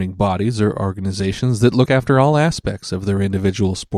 Bodies are organizations that look after all aspects of their individual